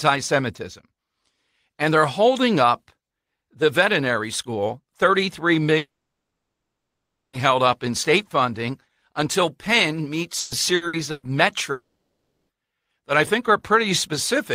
anti Semitism. And they're holding up the veterinary school $33 million held up in state funding until Penn meets a series of metrics that I think are pretty specific